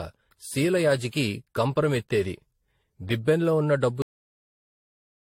శీలయాజికి, కంపరం ఎత్తేది దిబ్బెంలో ఉన్న డబ్బుతో,